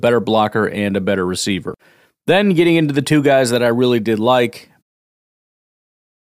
better blocker and a better receiver. Then getting into the two guys that I really did like Ben Sinnott. Um,